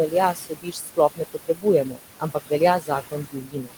obvelja, sodišč sploh ne potrebujemo, ampak velja zakon divjine.